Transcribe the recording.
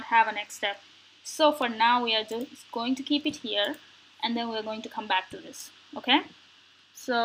have a next step so for now we are just going to keep it here and then we're going to come back to this okay so